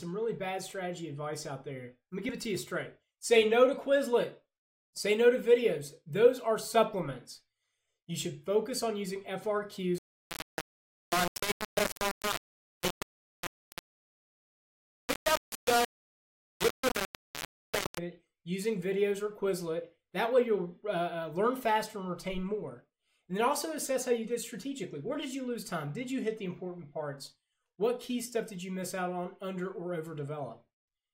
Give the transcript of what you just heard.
some really bad strategy advice out there. Let me give it to you straight. Say no to Quizlet. Say no to videos. Those are supplements. You should focus on using FRQs and time blocks. Find sample tests online. Take them in the time allotted. Figure out the stuff you didn't remember after you've taken it using videos or Quizlet. That way you'll uh, uh learn faster and retain more. And then also assess how you did strategically. Where did you lose time? Did you hit the important parts? What key stuff did you miss out on, under, or overdevelop?